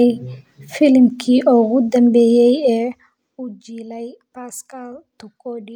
filimki ugu dambeeyay ee uu jilay pascal tokodi